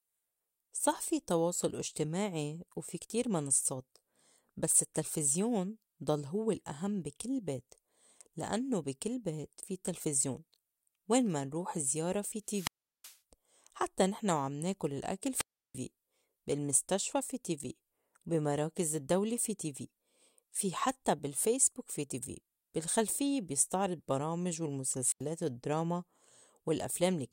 صح في تواصُل إجتماعي وفي كتير منصّات بس التّلفزيون ضل هوّ الأهم بي كل بيت لأنّو بي كل بيت في تَلْفِزيون، وين ما نروح زيارة في حتّى نِحْن وعم ناكُل الأكل Tv، بالمستشفى في Tv، وبي مراكِز الدّولة في Tv، في حتّى بالفايسبوك في Tv، بالخلفيّة بيستعرض برامج والمُسلْسلات الدراما والأفلام